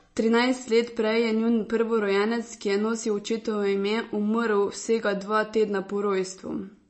Trinajst let prej je njun prvorojenec, ki je nosil očetovo ime, umrl vsega dva tedna po rojstvu.